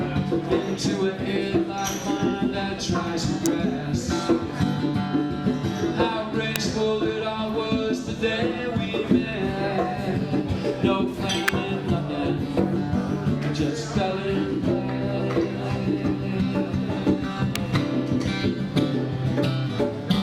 Into an endless